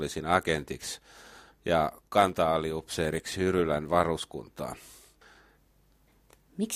agentiksi ja kanta-aliupseeriksi Hyrylän varuskuntaan. Miksi